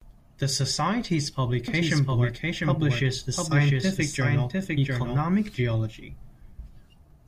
The society's Publication Board publishes the scientific journal "Economic Geology".